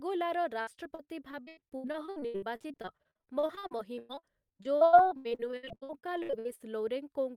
ଆଙ୍ଗୋଲାର ରାଷ୍ଟ୍ରପତି ଭାବେ ପୁନଃ ନିର୍ବାଚିତ ମହାମହିମ ଜୋଆଓ ମେନୁଏଲ ଗୋଁକାଲୱେସ ଲୌରେଂକୋଙ୍କୁ